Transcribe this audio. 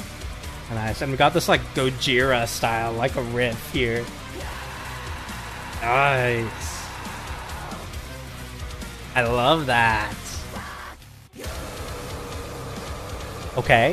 Nice. And we got this like Gojira style, like a riff here. Nice. I love that. Okay,